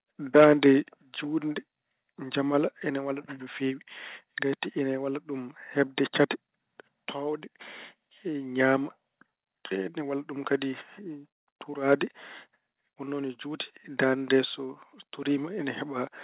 Daande juutnde njamala ina walla ɗum no feewi. Ngati ina walla ɗum heɓde cate toowɗe, ñaama. Ine walla ɗum kadi turaade, wonno ina juuti daande so turuuma ina heɓa